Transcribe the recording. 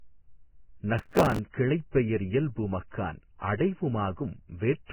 னஃகான் கிளைப்பெய ரியல்பு மஃகான் அடைவு மாகும்